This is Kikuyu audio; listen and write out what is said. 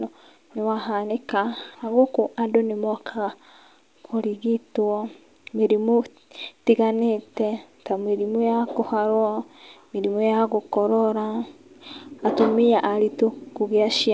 nĩ wahanĩka, na gũkũ andũ nĩ mokaga kũrigitwo mĩrimũ ĩtiganĩte, ta mĩrimũ ya kũharwo, mĩrimũ ya gũkorora, atumia aritũ kũgia